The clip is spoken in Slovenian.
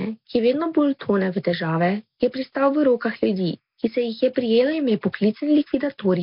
ki vedno bolj tone v težave, je pristal v rokah ljudi, ki se jih je prijelo ime poklicni likvidatorji